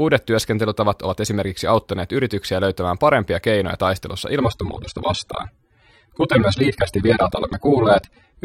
Uudet työskentelytavat ovat esimerkiksi auttaneet yrityksiä löytämään parempia keinoja taistelussa ilmastonmuutosta vastaan. Kuten myös liitkästi vierailta olemme kuulleet,